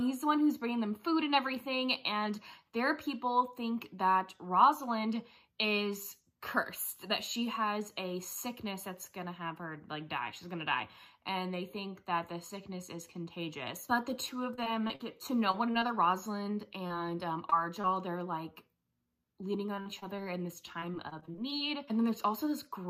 he's the one who's bringing them food and everything. And their people think that Rosalind is cursed, that she has a sickness that's gonna have her like die, she's gonna die. And they think that the sickness is contagious. But the two of them get to know one another, Rosalind and um, R'jaal, they're like leaning on each other in this time of need. And then there's also this